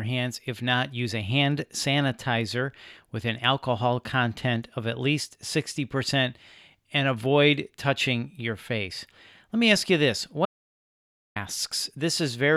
hands. If not, use a hand sanitizer with an alcohol content of at least 60% and avoid touching your face. Let me ask you this what's masks? This is very